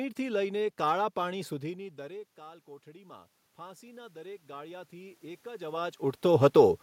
લઈને કાળા પાણી સુધીની દરેક કાલ કોઠડીમાં, ફાંસીના દરેક ગાળિયાથી એક જ અવાજ ઉઠતો હતો